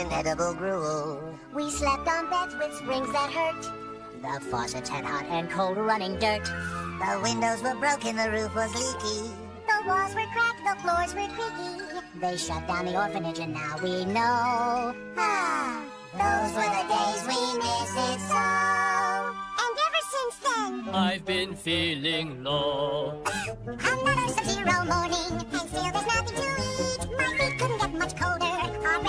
inedible gruel. We slept on beds with springs that hurt. The faucets had hot and cold running dirt. The windows were broken, the roof was leaky. The walls were cracked, the floors were creaky. They shut down the orphanage, and now we know. Ah, those were the days. I've been feeling low. I'm sub-zero morning, and still there's nothing to eat. My feet couldn't get much colder. breath is our